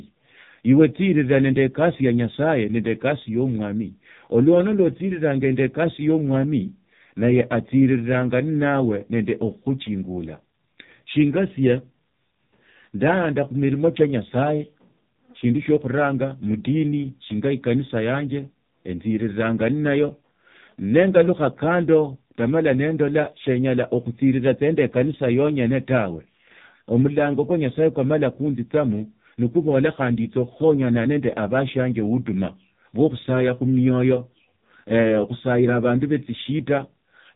lwa tsirira nende ekasi ya nyasaye nende ekasi ya omwami naye alatsiriranga nnawe nende okhukhuchipa shingasia ndahanda khumilimo tsia nyasaye shindu shio khuranga ni dini shinga ikanisa yanje enziriringa ninayo lwengalukha kando ndamala nendola shemala okhutsirira tsa nende ekanisa yenyene tawe omulango kwa nyasaye kwamala kunzitsamo nikubola khandi esakhukhonyane khandi nende abasianje bwo khusaya khumioyo khusayaa abandu betsishida